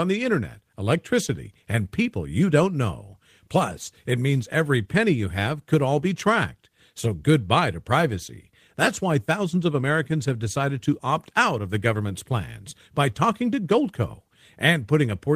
on the internet, electricity, and people you don't know. Plus, it means every penny you have could all be tracked. So goodbye to privacy. That's why thousands of Americans have decided to opt out of the government's plans by talking to Goldco and putting a portion